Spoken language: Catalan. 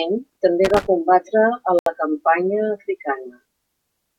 també va combatre a la campanya africana.